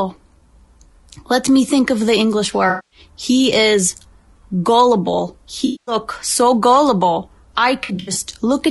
let me think of the English word. He is gullible. He look so gullible. I could just look